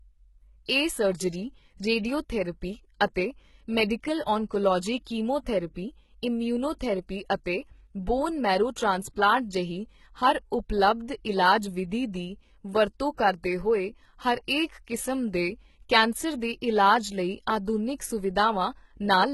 ਇਹ surgery, radio therapy ਅਤੇ medical oncology chemotherapy, immunotherapy ਅਤੇ ਬੋਨ ਮੈਰੋ ਟ੍ਰਾਂਸਪਲਾਂਟ ਜਿਹੀ ਹਰ ਉਪਲਬਧ ਇਲਾਜ ਵਿਧੀ ਦੀ ਵਰਤੋਂ ਕਰਦੇ ਹੋਏ ਹਰੇਕ ਕਿਸਮ ਦੇ ਕੈਂਸਰ ਦੇ ਇਲਾਜ ਲਈ ਆਧੁਨਿਕ ਸੁਵਿਧਾਵਾਂ ਨਾਲ